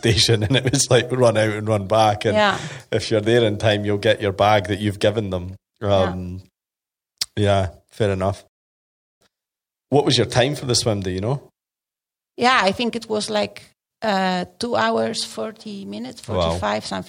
station and it was like run out and run back. And yeah. if you're there in time, you'll get your bag that you've given them. Um, yeah. yeah, fair enough. What was your time for the swim, do you know? Yeah, I think it was like uh, two hours 40 minutes 45 wow. something